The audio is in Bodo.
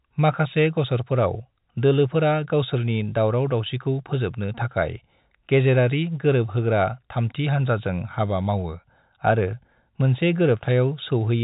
माखासे गसरफोराव, दोलोफोरा गावसोरनि दावराव-दावसिखौ फोजोबनो थाखाय गेजेरारि गोरोबहोग्रा थामथि हानजाजों हाबा मावो आरो मोनसे गोरोब्थायाव सौहैयो